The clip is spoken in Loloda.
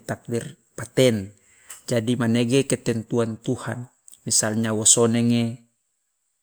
takdir paten, jadi manege ketentuan tuhan, misalnya wo sonenge,